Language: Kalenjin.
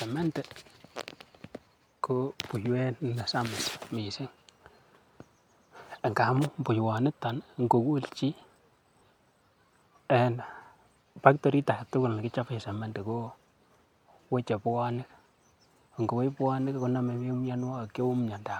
sementi ko buiwet nesamis missing. Ngamun buiwat nito ngokul chi ih en factory agetugul nekichoben sementi ko weche buanik ingowech buanik ih koname bik miannuagik cheuu miandab